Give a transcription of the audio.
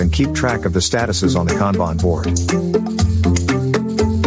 and keep track of the statuses on the Kanban board.